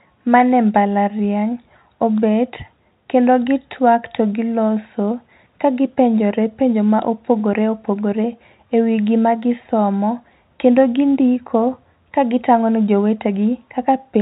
mane mbalariany, obet kendo gitwak to giloso, ka gipenjore penjo mopogore opogore e wii gima gisomo, kendo gindiko ka gitang'o ne jowetegi kaka